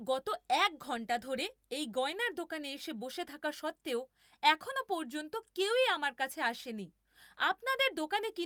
গত এক ঘন্টা ধরে এই গয়নার দোকানে এসে বসে থাকা সত্ত্বেও এখনও পর্যন্ত কেউই আমার কাছে আসেনি। আপনাদের দোকানে